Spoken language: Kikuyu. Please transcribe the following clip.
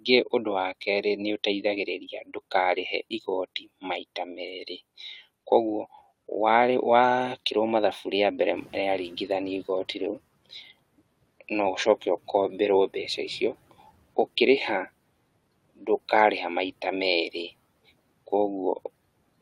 ũndũ wa kerĩ, nĩ ũteithagĩrĩria ndũkarĩhe igoti maita merĩ. Koguo, wekirwo mathabu rĩa mbere rĩaringithanio igoti rĩu, no ũcoke ũkomberwo mbeca icio, ũkĩrĩha ndũkarĩha maita merĩ, koguo